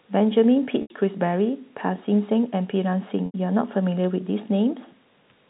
Benjamin Peach Keasberry Pancy Seng and Pritam Singh YOU Are not familiar with These Names